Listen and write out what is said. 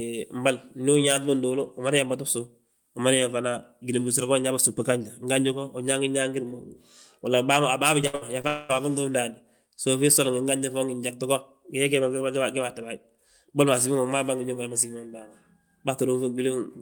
mbolo ndi unyaanti mo nduulu, umada yaa mbatu bsu, umada yaa fana wini bisurga ma nyaa bommu subi ganjo, ganji binyaantir mo. Wala a baa bijaa ma yaa a fuuŋti ndaani. Suufi sole ngi nganju go ngi gjabu go ge aa tti baayi boli mo a siman boli mo wi ma wi bân gi ñób ma yaa siman bâa ma bâa tti ruŋ fuuŋ gwili